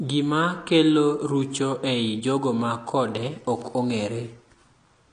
gima kelo rucho ei jogo ma kode ok ong'ere